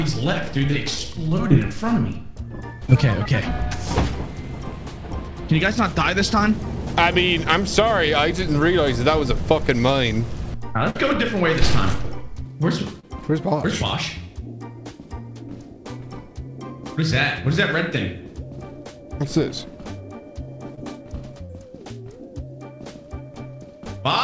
left, dude. They exploded in front of me. Okay, okay. Can you guys not die this time? I mean, I'm sorry. I didn't realize that that was a fucking mine let's go a different way this time. Where's Where's Bosch? Where's Bosch? What is that? What is that red thing? What's this?